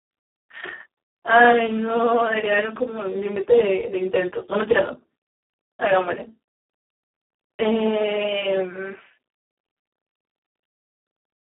Ay, no, debería haber como un límite de, de intentos. No, mentira, no. Hagámosle. Em,